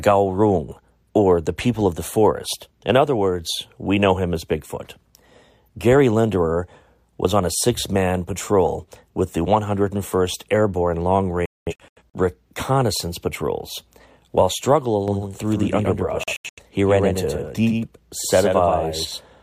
Nagaurung, Rung, or the people of the forest. In other words, we know him as Bigfoot. Gary Linderer was on a six man patrol with the 101st Airborne Long Range Reconnaissance Patrols. While struggling through the underbrush, he ran into a deep set of eyes